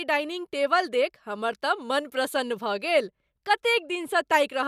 dining table देखि हमर तँ मन प्रसन्न भऽ गेल, कतेक दिनसँ ताकि रहल